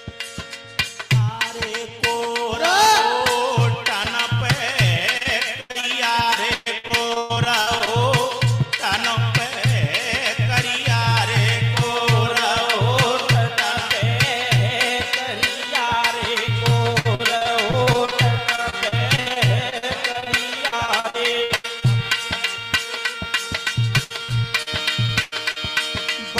को